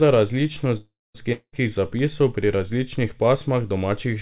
za različnost genskih zapisov pri različnih pasmah domačih